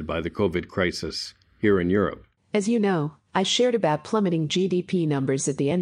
by the COVID crisis here in Europe? As you know, I shared about plummeting GDP numbers at the end